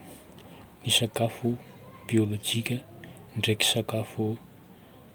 ny sakafo biôlôjika ndraiky sakafo